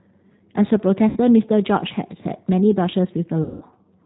as a protester Mister George has had many brushes with the law